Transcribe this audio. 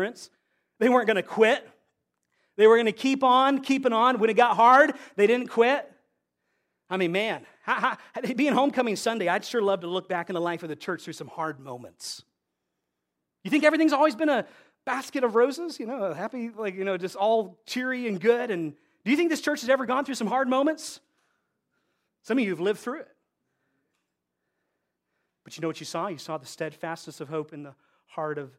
They weren't going to quit. They were going to keep on, keeping on. When it got hard, they didn't quit. I mean, man, being homecoming Sunday, I'd sure love to look back in the life of the church through some hard moments. You think everything's always been a basket of roses, you know, happy, like, you know, just all cheery and good. And do you think this church has ever gone through some hard moments? Some of you have lived through it. But you know what you saw? You saw the steadfastness of hope in the heart of